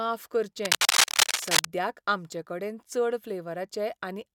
माफ करचें, सद्याक आमचेंकडेन चड फ्लेवराचे आनी